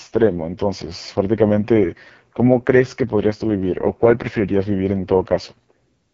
extremo? Entonces, prácticamente, ¿cómo crees que podrías tú vivir o cuál preferirías vivir en todo caso?